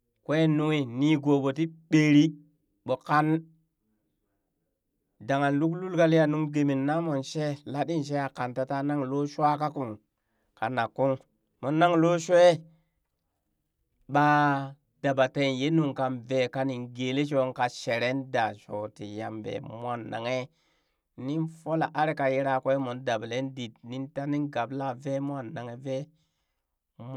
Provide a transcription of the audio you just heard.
kwee nunghe nigoo ɓoo tii ɓeri ɓoo kan dangha luk lul kaliya nung geemee namoon shee, laɗin shee ya kan tata nang loo shuwa kakung ka nak kung moon nan loo shuwa ɓaa daba teen ye nungkan vee, kanin geelee shoo kaa shere daa shoti yambee mwa nanghe nin fola arika yirakwee mon daba lee dit nin tanin gabla vee moo nanghe vee